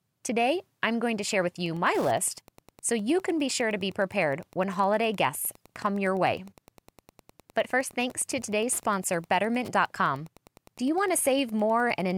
Today, I'm going to share with you my list so you can be sure to be prepared when holiday guests come your way. But first, thanks to today's sponsor, Betterment.com. Do you want to save more and